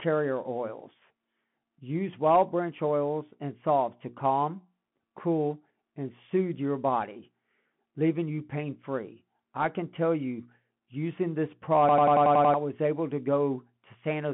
carrier oils. Use Wild Branch oils and salves to calm, cool, and soothe your body, leaving you pain free. I can tell you, using this product, was able to go to Santa's